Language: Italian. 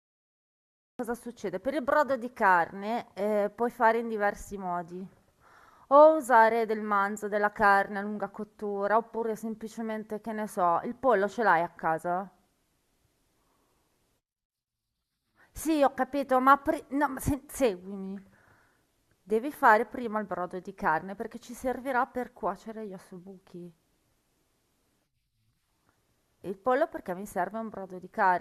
cosa succede? Per il brodo di carne eh, puoi fare in diversi modi. O usare del manzo, della carne a lunga cottura, oppure semplicemente, che ne so, il pollo ce l'hai a casa? Sì, ho capito, ma pri- no, ma se- seguimi. Devi fare prima il brodo di carne perché ci servirà per cuocere gli ossobuchi. E il pollo perché mi serve un brodo di